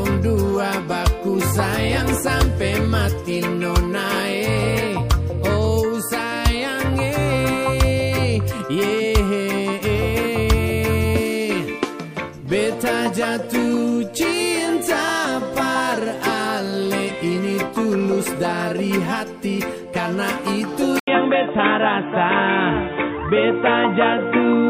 dua baku sayang sama sampai oh sayang yeah beta jatuh cinta par ale ini tulus dari hati karena itu yang beta rasa beta jatuh